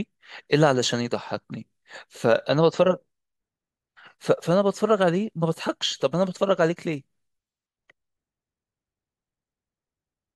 إلا علشان يضحكني فأنا بتفرج ف... فأنا بتفرج عليه ما بضحكش طب أنا بتفرج عليك ليه؟